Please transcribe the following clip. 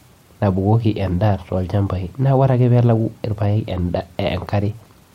nabukoki endaa tolchambai naa ore ake pee elau irpaek enkare